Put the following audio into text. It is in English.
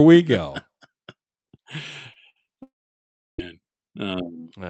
we go. man. Um,